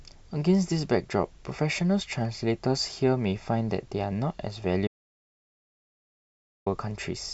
against this backdrop professional translators here may find that they are not as valued countries